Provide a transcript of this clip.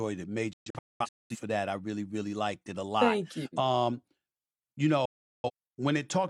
enjoyed it. Major props to you for that. I really, really liked it a lot. Thank you. Um, you know, when it talked